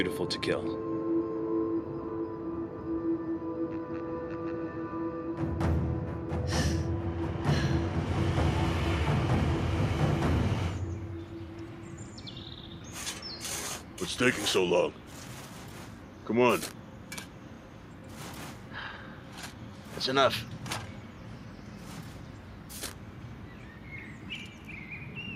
beautiful to kill. What's taking so long? Come on. That's enough.